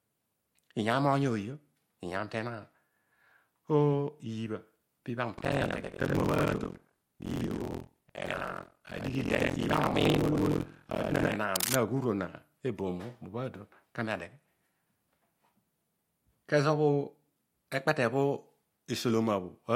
iyaam oiy ooy io. iyaam tenaan. so iibha pobho aami mteiy odeghe to bho aduma bho aadon. miibi obho enaan aru adighio then ibha ami umiin naughol enaan na ghughion na ueboom obho aadon kaami adeghe kezo bho ekpete bho iioloma bho